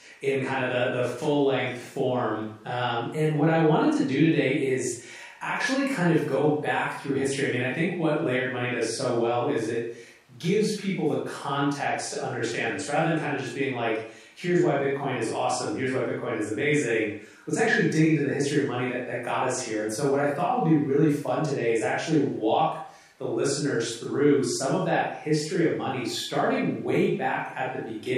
in kind of the the full length form. Um, and what I wanted to do today is actually kind of go back through history. I mean, I think what layered money does so well is it gives people the context to understand this rather than kind of just being like, here's why Bitcoin is awesome. Here's why Bitcoin is amazing. Let's actually dig into the history of money that, that got us here. And so, what I thought would be really fun today is actually walk the listeners through some of that history of money, starting way back at the beginning.